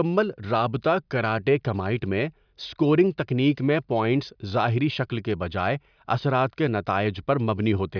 رابطہ karate kumite میں، scoring تکنیک میں پوائنٹس ظاہری شکل کے بجائے اثرات کے نتائج پر مبنی ہوتے